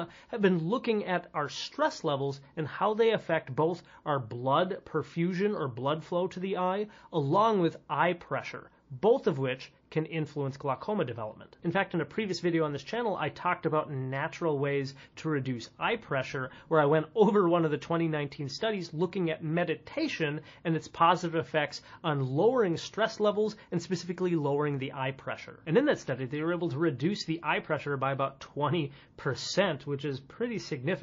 have been looking at our stress levels and how they affect both our blood perfusion or blood flow to the eye along with eye pressure both of which can influence glaucoma development. In fact, in a previous video on this channel, I talked about natural ways to reduce eye pressure, where I went over one of the 2019 studies looking at meditation and its positive effects on lowering stress levels and specifically lowering the eye pressure. And in that study, they were able to reduce the eye pressure by about 20%, which is pretty significant.